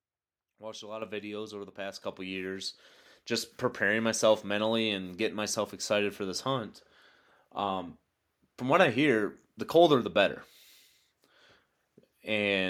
watched a lot of videos over the past couple years, just preparing myself mentally and getting myself excited for this hunt. Um, from what I hear, the colder the better and